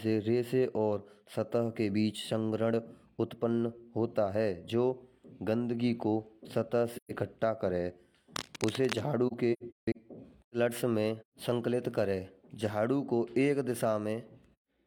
से रे से और सतह के बीच ग्रहसन उत्पन्न होता है जो गंदगी को सतह एकट्ठा करें। उसी झाड़ो के ब्रुसेल्स में संकलित करे। झाड़ो को एक दिशा में